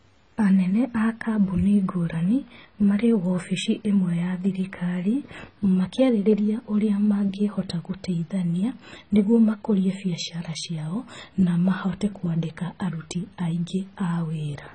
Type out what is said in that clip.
Anene a kamboni ngũrani marĩ wobici ĩmwe ya thirikari makĩarĩrĩria ũrĩa mangĩhota gũteithania, nĩguo makũrie biacara ciao na mahote kwandĩka aruti aingĩ a wĩra.